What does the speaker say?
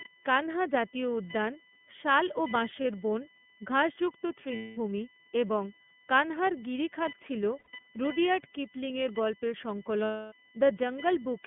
কান্হা জাতীয় উদ্যান শাল ও বাঁশের বন, ঘাসযুক্ত তৃণভূমি এবং কানহার গিরিখাত ছিল রুডইয়ার্ড কিপলিংয়ের গল্পের সংকলন ‘দ্য জাঙ্গল বুকের'